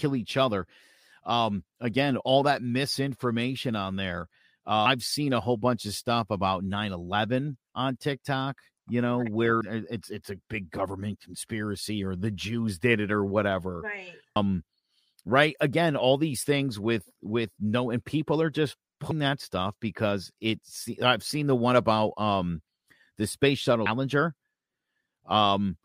kill each other. Um, again, all that misinformation on there. Um, I've seen a whole bunch of stuff about 9-11 on TikTok, you know, right. where it's it's a big government conspiracy or the Jews did it or whatever. Right. Um, right again all these things with with no and people are just pushing that stuff because it's i've seen the one about um the space shuttle challenger um